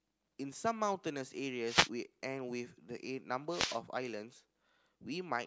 in some mountainous areas with and with the number of islands we might